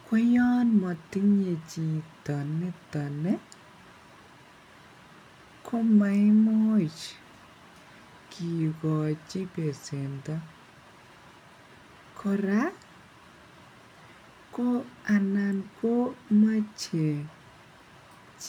koyaan matinye chito niton ih , ko maimuch kikochi besendo kora ih anan ko mache